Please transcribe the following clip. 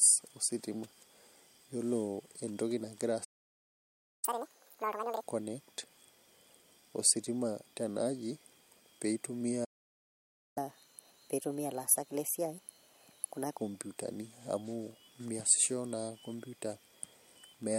Yiolo entoki nagira aasa tene, naa oltungani ogira aikonect ositima tenaaji, pee eitumiyia laasak lesiai Kuna komputani amu meesisho na komputa